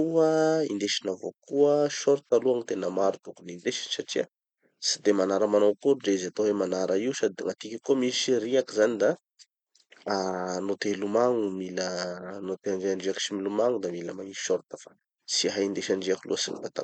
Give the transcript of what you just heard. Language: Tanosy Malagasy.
indesina avao koa, short aloha gny tena maro tokony hindesy satria tsy de manara manao akory ndre izy atao hoe manara io sady gn'atiky koa misy riaky zany da no te hilomano mila no te handeha andriaky sy milomagno da mila magnisy short fa tsy hay indesy andriaky loatsy gny